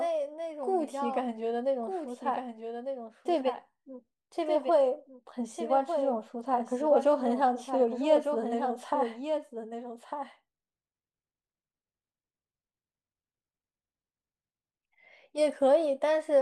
那那种比较固体感觉的那种蔬菜，这边嗯这边会很习惯吃这种蔬菜，可是我就很想吃有叶子的那种菜，